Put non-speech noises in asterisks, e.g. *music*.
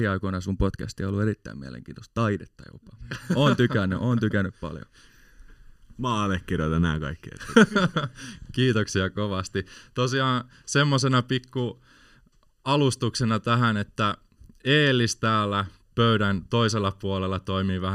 lähiaikoina sun podcasti on ollut erittäin mielenkiintoista taidetta jopa. Oon tykännyt, on tykännyt paljon. Mä allekirjoitan nämä kaikki. *laughs* Kiitoksia kovasti. Tosiaan semmoisena pikku alustuksena tähän, että Eelis täällä pöydän toisella puolella toimii vähän